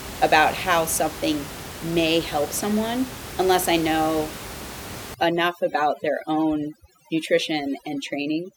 about how something may help someone unless I know enough about their own nutrition and training